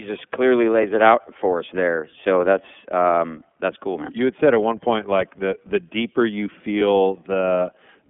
Jesus clearly lays it out for us there. So that's um, that's cool, man. You had said at one point like the the deeper you feel the